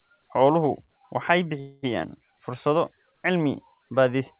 Xooluhu waxay bixiyaan fursado cilmi-baadhis